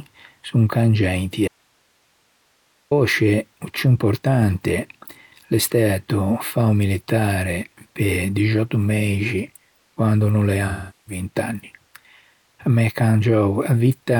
son cangiæ inti Fòsce o ciù importante l'é stæto fâ o militare pe dixeutto meixi quande no l'ea vint'anni. M'é cangiou a vitta,